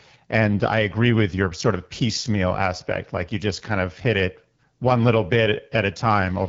and I agree with your sort of piecemeal aspect. Like you just kind of hit it one little bit at a time over